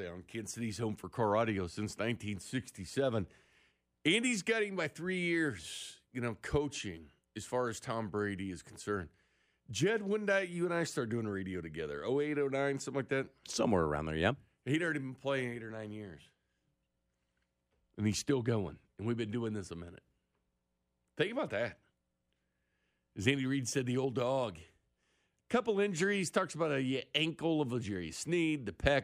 Sound, Kansas City's home for car audio since 1967. Andy's getting by three years, you know, coaching as far as Tom Brady is concerned. Jed, when did you and I start doing radio together? 08, 09, something like that? Somewhere around there, yeah. He'd already been playing eight or nine years and he's still going. And we've been doing this a minute. Think about that. As Andy Reid said, the old dog. Couple injuries. Talks about a ankle of Jerry Sneed, the pec